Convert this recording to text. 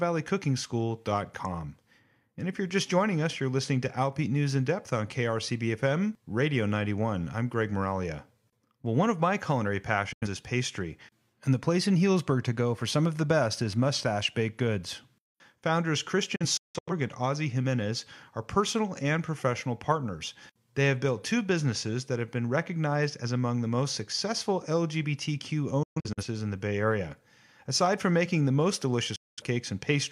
napavalleycookingschool.com. And if you're just joining us, you're listening to Outbeat News in Depth on KRCBFM Radio 91. I'm Greg Moralia. Well, one of my culinary passions is pastry, and the place in Healdsburg to go for some of the best is Mustache Baked Goods. Founders Christian Solberg and Ozzy Jimenez are personal and professional partners, they have built two businesses that have been recognized as among the most successful LGBTQ owned businesses in the Bay Area. Aside from making the most delicious cupcakes and pastries,